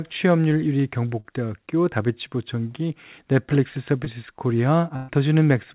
취업률 1위 경북대학교, 다비치보청기 넷플릭스 서비스 코리아, 안 터지는